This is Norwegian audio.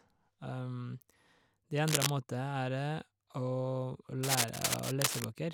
Det andre måte er å lære å lese bøker.